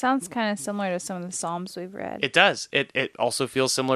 sounds kind of similar to some of the psalms we've read it does it it also feels similar